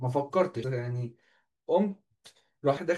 ما فكرتش يعني قمت رحت رايح